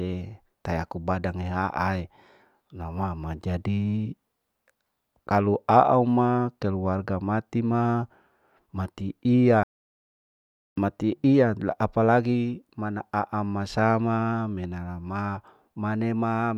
teaku badange aa eina mama jadi kalu aau ma keluarga mati ma mati iya, mati iya la apalagimana aama sama menalama manema